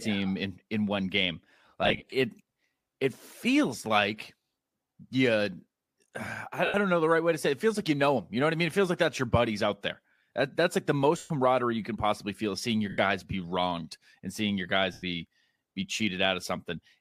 team in in one game. Like it it feels like you I, I don't know the right way to say it. it. feels like you know them. You know what I mean? It feels like that's your buddies out there. That, that's like the most camaraderie you can possibly feel seeing your guys be wronged and seeing your guys be be cheated out of something.